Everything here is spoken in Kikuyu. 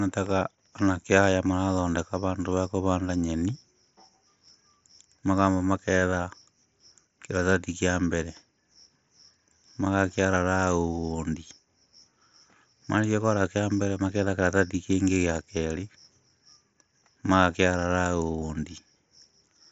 ta anake aya marathondeka handũ ha kũhanda nyeni. Makamba magetha kĩratathi kĩa mbere magakĩara raũndi, marĩkia kwara kĩa mbere magetha kĩratathi kĩngĩ gĩa kerĩ, magakĩara raũndi